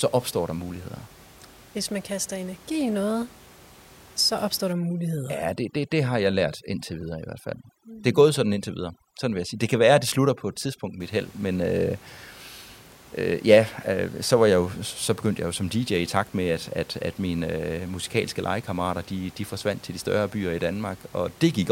så opstår der muligheder. Hvis man kaster energi i noget, så opstår der muligheder. Ja, det, det, det har jeg lært indtil videre i hvert fald. Mm. Det er gået sådan indtil videre. Sådan vil jeg sige. Det kan være, at det slutter på et tidspunkt, mit held, men, øh, Øh, ja, øh, så, var jeg jo, så begyndte jeg jo som DJ i takt med, at, at, at mine øh, musikalske legekammerater, de, de forsvandt til de større byer i Danmark, og det gik